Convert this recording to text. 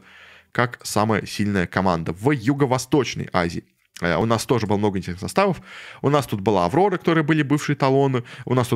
как самая сильная команда в Юго-Восточной Азии. Э, у нас тоже было много интересных составов. У нас тут была Аврора, которые были бывшие талоны. У нас тут